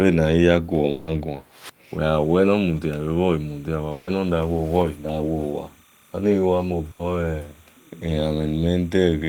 bhe naya guanmhan guan uweghawe nemudia yebha igimudia uweghawe ne-lawowa ighilalo onimobo elamhen nime deghe